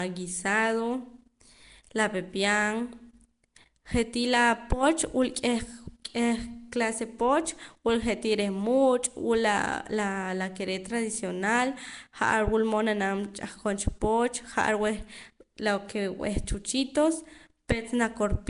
guisado la pepian je'tii la pooch wul k'eh k'eh clase pooch wul je'tii de muuch' wula la la ke re' tradicional ja'ar wulmood na'nam ch'ahqon cha pooch ja'ar b'eh lo ke b'eh chuchitos peet nakorpiim